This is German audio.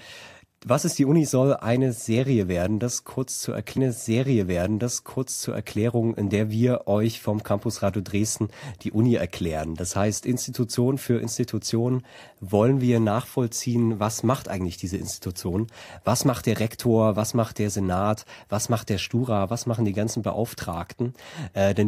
Was ist die Uni soll eine Serie werden, das kurz zur Erklärung, in der wir euch vom Campus Radio Dresden die Uni erklären. Das heißt, Institution für Institution wollen wir nachvollziehen, was macht eigentlich diese Institution? Was macht der Rektor? Was macht der Senat? Was macht der Stura? Was machen die ganzen Beauftragten? Äh, denn